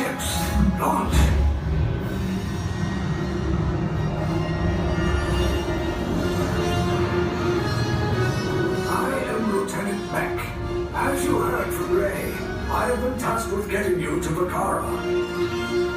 ships, launch. you heard from Rey, I have been tasked with getting you to Vakara.